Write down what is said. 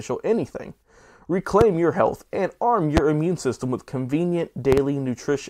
anything. Reclaim your health and arm your immune system with convenient daily nutrition.